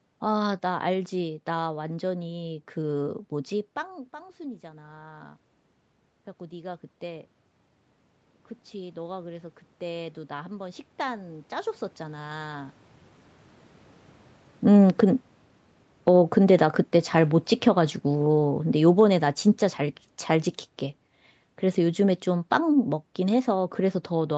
아, 나 알지. 나 완전히 그, 뭐지? 빵, 빵순이잖아. 그래갖고 네가 그때, 그치. 너가 그래서 그때도 나 한번 식단 짜줬었잖아. 음, 그, 어, 근데 나 그때 잘 못 지켜가지고. 근데 요번에 나 진짜 잘, 잘 지킬게. 그래서 요즘에 좀 빵 먹긴 해서 그래서 더